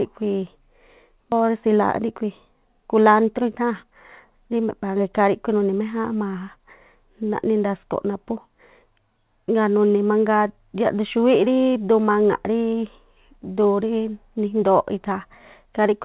ríkhui̱i̱ naka̱yóó silaa ríꞌkhui̱i̱ kulántrú itháa̱n rí meꞌpha̱a̱ ngaa̱ ikhaa ríꞌkhui̱ nuni̱ méjáánꞌ jma̱a ja naꞌni ndasko naphú. Ngaa̱ nuni̱ mangaa yaꞌdu xúwíꞌ rí duu maŋaꞌ rí duu ríí duu ríí nijndooꞌ ikhaa ríꞌkhui̱